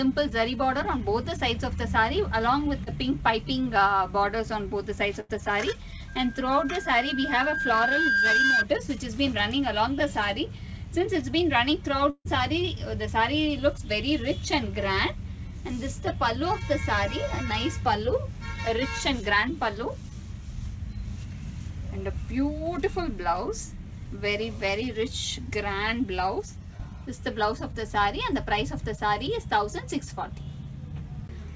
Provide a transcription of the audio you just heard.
simple zari border on both the sides of the sari along with the pink piping uh, borders on both the sides of the sari and throughout the sari we have a floral zari motifs which has been running along the sari since it's been running throughout the sari uh, the sari looks very rich and grand and this is the pallu of the sari, a nice pallu, a rich and grand pallu. And a beautiful blouse, very very rich grand blouse. This is the blouse of the sari and the price of the sari is 1640.